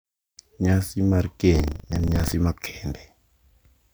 Nyasi mar keny en nyasi makende